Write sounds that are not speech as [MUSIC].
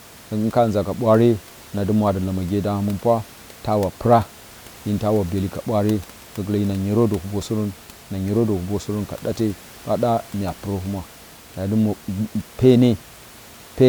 hin ka ma ka ɓwaare nadɨ muradɨ ləməge da həminpwa taura pura mi tawa byeli ka ɓwaare gə kɨlə hina nyerədə hubəsəkən na nyerə də hubəsərən ka ɗate ɓa ɗa mya purəhumwa [UNINTELLIGIBLE] pene